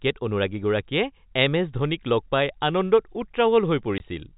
Cricket অনুৰাগীগৰাকীয়ে M S. ধোনীক লগ পাই আনন্দত উত্ৰাৱল হৈ পৰিছিল।